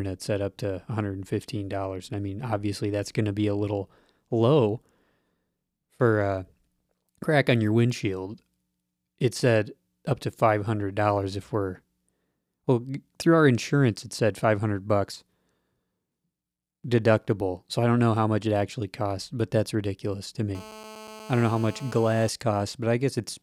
internet said up to $115. I mean, obviously that's going to be a little low for a crack on your windshield. It said up to $500 if we're well through our insurance it said 500 bucks deductible. So I don't know how much it actually costs, but that's ridiculous to me. I don't know how much glass costs, but I guess it's